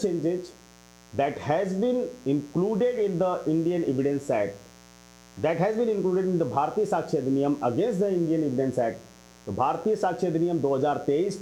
changes that has been included in the Indian evidence act that has been included in the Bharatiya Sakshya Adhiniyam against the Indian evidence act तो भारतीय साक्ष्य अधिनियम 2023